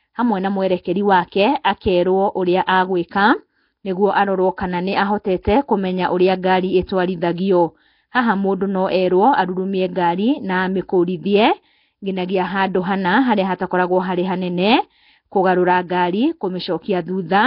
hamwe na mwerekeri wake, akerwo ũrĩa agwĩka nĩgwo arorwo kana nĩ ahotete kũmenya ũrĩa ngari ĩtwarithagio. Haha mũndũ no erwo arurumie ngari na amĩkũrithie nginagia handũ hana harĩa hatakoragwo harĩ hanene, kũgarũra ngari, kũmĩcokia thuutha,